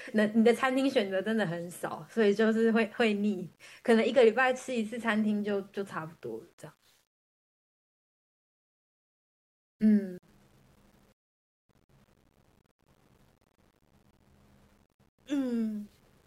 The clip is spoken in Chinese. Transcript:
能你的餐厅选择真的很少，所以就是会会腻，可能一个礼拜吃一次餐厅就就差不多了这样。嗯嗯，